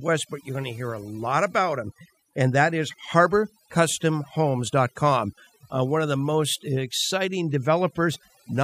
Northwest, but you're going to hear a lot about them, and that is HarborCustomHomes.com. Uh, one of the most exciting developers